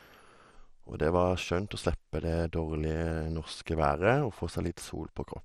Og det var skjønt å slippe det dårlige norske været og få seg litt sol på